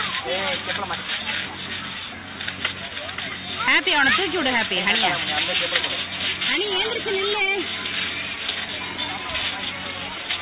happy அவனை தூக்கி விடு ஹாப்பி ஹனியா ஹனி ஏந்திரிச்சு நில்லு